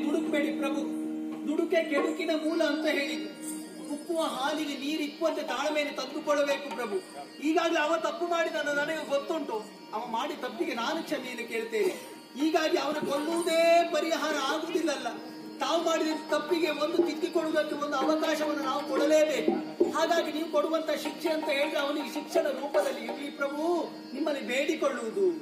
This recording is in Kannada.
ನಾನು ಕ್ಷಮೆಯನ್ನು ಕೇಳ್ತೇನೆ ಹೀಗಾಗಿ ಅವನ ಕೊಲ್ಲುವುದೇ ಪರಿಹಾರ ಆಗುವುದಿಲ್ಲಲ್ಲ ತಾವು ಮಾಡಿದ ತಪ್ಪಿಗೆ ಒಂದು ತಿದ್ದಿಕೊಡುವುದಕ್ಕೆ ಒಂದು ಅವಕಾಶವನ್ನು ನಾವು ಕೊಡಲೇಬೇಕು ಹಾಗಾಗಿ ನೀವು ಕೊಡುವಂತ ಶಿಕ್ಷೆ ಅಂತ ಹೇಳಿದ್ರೆ ಅವನಿಗೆ ಶಿಕ್ಷಣ ರೂಪದಲ್ಲಿ ಇರಲಿ ಪ್ರಭು ನಿಮ್ಮಲ್ಲಿ ಬೇಡಿಕೊಳ್ಳುವುದು